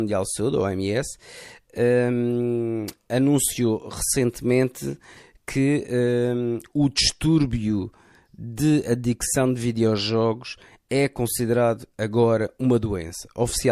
Mundial de Saúde, a OMS, um, anunciou recentemente que o distúrbio de adicção de videojogos é considerado agora uma doença,